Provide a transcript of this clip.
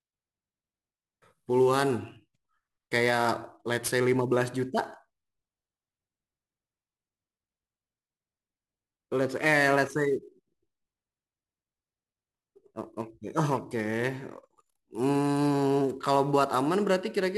Puluhan, kayak let's say 15 juta. Let's eh let's say Oh, Oke, Oh, oke, Hmm, kalau buat aman berarti kira-kira